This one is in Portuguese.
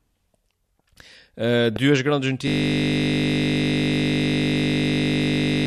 Uh, duas grandes notícias